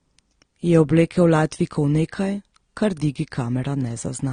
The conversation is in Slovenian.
Je oblekel Latvijko v nekaj, kar digi kamera ne zazna.